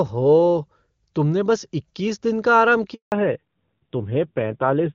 ओहो, तुमने बस इक्कीस दिन का आराम है? तुम्हें पैंतालीस